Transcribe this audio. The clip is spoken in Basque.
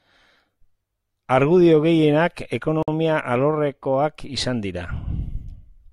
Argudio gehienak ekonomia alorrekoak izan dira.